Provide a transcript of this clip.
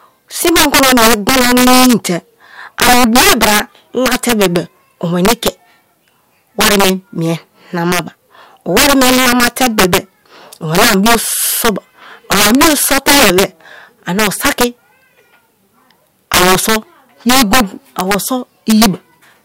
sin me ongono mie gbana wenii te ani biee bra late bebe oweni k wari me mie nama ba o wari me namate bebe oweni anibio soba o anibio sote bebe-e ane o saki owo so ryiba,